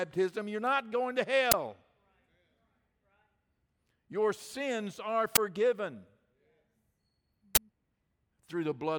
baptism, you're not going to hell. Your sins are forgiven through the blood